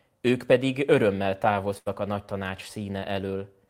Ők pedig örömmel távoztak a nagy tanács színe elől,